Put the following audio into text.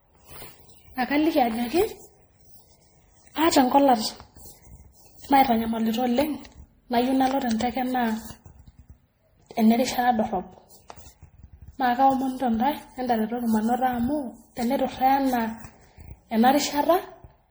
Ekaliki ajoki aata enkolat naaitanyamalita oleng' nayieu nalo tenteke naa ene rishata dorrop naa kaomonito ntae entaretoki manoto amu tenaiturra ena rishat